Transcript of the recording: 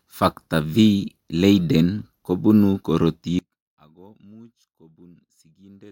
Factor V Leiden kobunu korotik